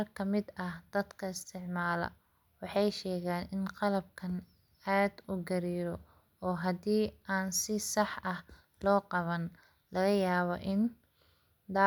ka mid ah dadka isticmaloh, waxay shegan ina qalbkan aad ugaroh oo hadii an sii sax ah loqawanin laga yawa in